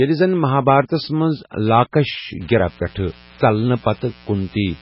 ییٚلہِ زن مَہابھارتس منٛز لَاکھش گِرٛہ پیٚٹھٕ ژٔلنہ پتہٕ کُنتی